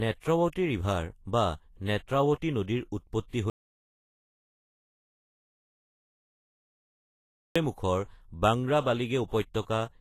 Netravati river বা নেত্ৰাৱতী নদীৰ উৎপত্তি কুদ্ৰেমুখৰ বাংগ্ৰাবালিগে উপত্যকা,